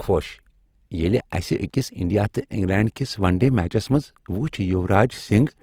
خوش ییلِہ اسِہ أکس انڈیا تہٕ انگلینڈ کس ون ڈے میچس منٛز وچھ یوراج سنگھ